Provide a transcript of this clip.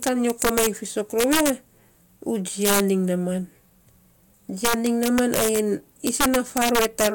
kam nyo komainy fiisok rou ya, u jian iny naaman. Jian iny naaman ayein isen a faruet u